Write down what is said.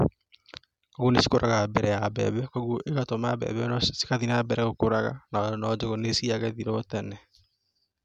ũguo nĩ cikũraga mbere ya mbembe, koguo ĩgatũma mbembe cigathiĩ na mbere gũkũraga, no njũgũ nĩ ciagethirwo tene.